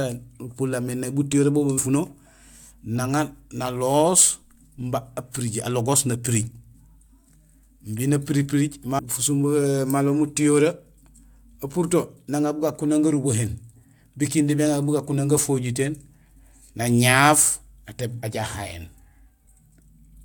nupunlaal lomé mutiyoree bo boomé éséfuno nuŋaar naloos umba apiriij, nalogoos napiriij. Imbi napiriij piriij mamaal fusumbo; malool mutiyoree aputo naŋa bun gakunaŋol garubahéén bi kindi béŋa bun gakanang gafojitéén nañaaf natééb aja hayéén.